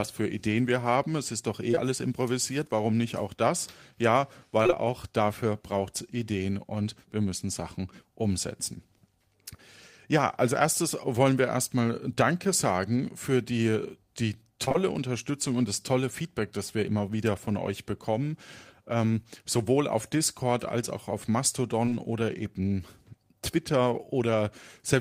was für Ideen wir haben. Es ist doch eh alles improvisiert, warum nicht auch das? Ja, weil auch dafür braucht es Ideen und wir müssen Sachen umsetzen. Ja, als erstes wollen wir erstmal Danke sagen für die, die tolle Unterstützung und das tolle Feedback, das wir immer wieder von euch bekommen. Ähm, sowohl auf Discord als auch auf Mastodon oder eben Twitter oder selbst